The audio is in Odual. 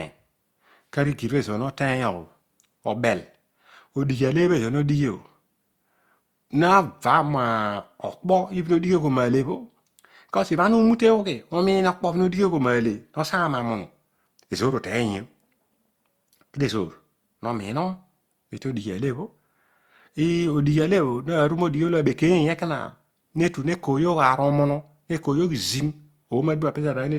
tarigir ibha ezor noteiy o. obeh odighi ole bho ezor no dighi o nova mo kpo lo to dighio ghom alo bho because ibha ana umute ughi umiin okpo olo no dighi oghom ale. ezor uteiyio. kedis ezor no miinom todighi alebho ii odighi ale bho. ii odighi alebho nanu modighi olo abekeiy netu ne koiyogh arumunu. ne koiyogh